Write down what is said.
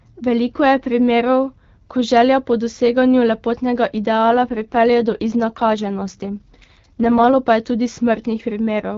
Veliko je primerov, ko želja po doseganju lepotnega ideala pripelje do iznakaženosti, nemalo pa je tudi smrtnih primerov.